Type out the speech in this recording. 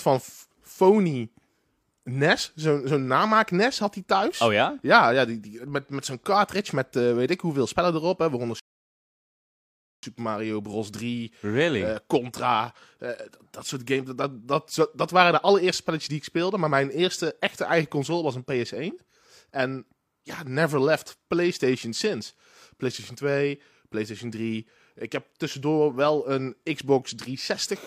van phony NES. Zo'n zo namaak NES had hij thuis. Oh ja? Ja, ja die, met, met zo'n cartridge met eh, weet ik hoeveel spellen erop. Hè, waaronder Super Mario Bros. 3. Really? Eh, Contra. Dat, dat soort games. Dat, dat, dat, dat waren de allereerste spelletjes die ik speelde. Maar mijn eerste echte eigen console was een PS1. En ja, never left PlayStation sinds. PlayStation 2, PlayStation 3, ik heb tussendoor wel een Xbox 360